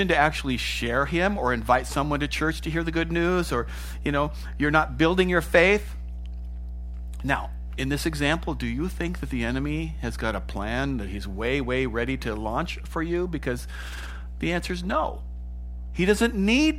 to actually share him or invite someone to church to hear the good news, or, you know, you're not building your faith. Now, in this example, do you think that the enemy has got a plan that he's way, way ready to launch for you? Because the answer is no. He doesn't need